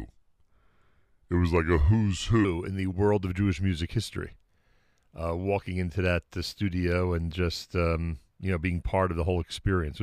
It was like a who's who in the world of Jewish music history uh, walking into that studio and just um, you know being part of the whole experience it